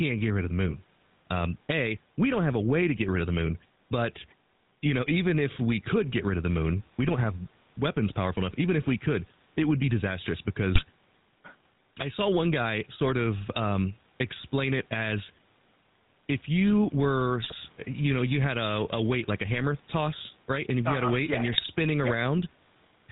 can't get rid of the moon." Um, a, we don't have a way to get rid of the moon, but you know, even if we could get rid of the moon, we don't have weapons powerful enough. Even if we could, it would be disastrous because I saw one guy sort of um, explain it as if you were, you know, you had a, a weight like a hammer toss, right? And if you uh-huh, had a uh-huh. weight yeah. and you're spinning around,